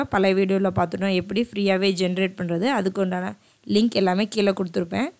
பல வீடியோவில் பார்த்துட்டோம் எப்படி ஃப்ரீயாகவே ஜென்ரேட் பண்ணுறது அதுக்கு உண்டான லிங்க் எல்லாமே கீழே கொடுத்துருப்பேன்